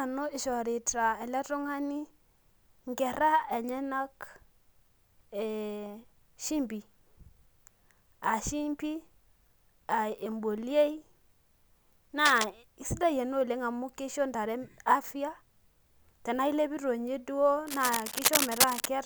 nanu ishorita ele tung'ani inkerra enyanak eh shimbi. Ah shimbi, ah eboliei, naa kesidai ena oleng amu kisho ntare afya, tenaa ilepito nye duo na kisho metaa keeta